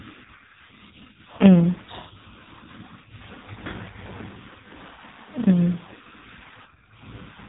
ừ,